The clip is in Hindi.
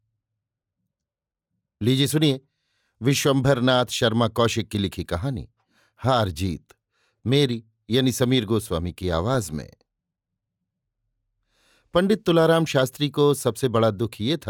लीजिए सुनिए विश्वंभरनाथ शर्मा कौशिक की लिखी कहानी हार जीत मेरी यानी समीर गोस्वामी की आवाज में पंडित तुलाराम शास्त्री को सबसे बड़ा दुख ये